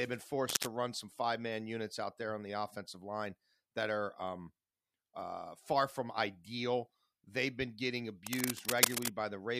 They've been forced to run some five man units out there on the offensive line that are um, uh, far from ideal. They've been getting abused regularly by the Ravens'